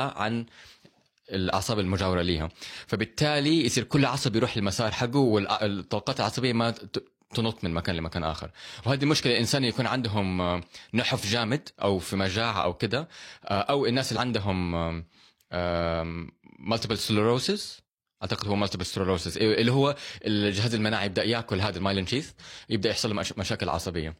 عن الاعصاب المجاوره ليها فبالتالي يصير كل عصب يروح المسار حقه والطاقات العصبيه ما تنط من مكان لمكان اخر وهذه مشكله الانسان يكون عندهم آه، نحف جامد او في مجاعه او كده آه، او الناس عندهم آه، مالتيبل سلروسيس اعتقد هو مالتيبل سلروسيس اللي هو الجهاز المناعي يبدا ياكل هذا المايلين شيث يبدا يحصل له مشاكل عصبيه